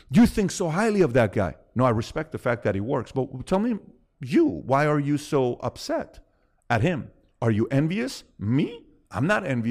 you think so highly of that guy. No, I respect the fact that he works, but tell me you, why are you so upset at him? Are you envious? Me? I'm not envious.